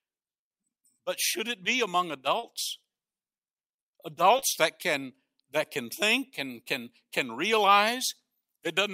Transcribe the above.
But should it be among adults? Adults that can that can think and can can realize it doesn't